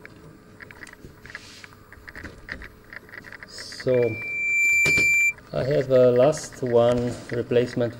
So I have a last one replacement